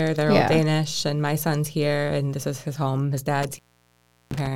they're yeah. all Danish, and my son's here, and this is his home, his dad's grandparents